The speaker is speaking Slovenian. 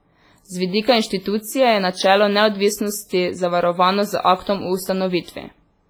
Z vidika inštitucije je načelo neodvisnosti zavarovano z aktom o ustanovitvi.